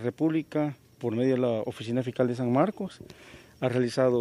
República, por medio de la Oficina Fiscal de San Marcos, ha realizado